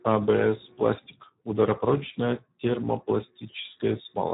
АБС-пластик — ударопрочная термопластическая смола.